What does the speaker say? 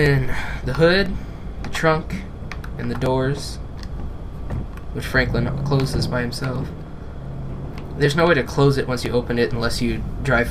the hood, the trunk, and the doors, which Franklin closes by himself there's no way to close it once you open it unless you drive